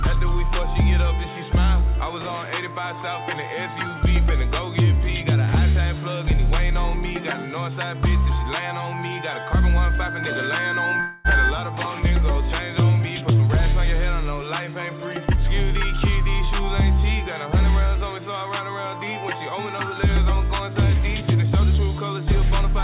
After we fuck, she get up and she smile. I was on 85 South in the SUV, finna go get P. Got an outside plug and he waiting on me. Got a northside bitch and she laying on me. Got a carbon 1-5, a nigga laying on When she open up the legs, I'ma go inside deep. She done show the true colors, she a bona